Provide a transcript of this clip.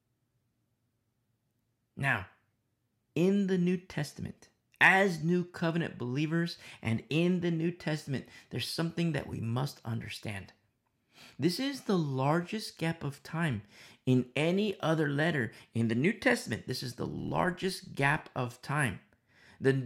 Now, in the New Testament, as new covenant believers and in the New Testament, there's something that we must understand. This is the largest gap of time in any other letter in the New Testament. This is the largest gap of time. The, the,